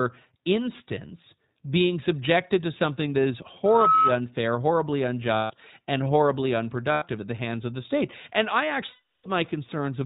instance, being subjected to something that is horribly unfair, horribly unjust, and horribly unproductive at the hands of the state. And I actually my concerns